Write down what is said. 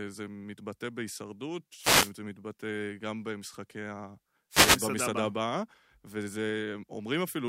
מתבטא בהישרדות, וזה מתבטא גם במשחקי ה... אה, במסעדה הבאה. וזה, אומרים אפילו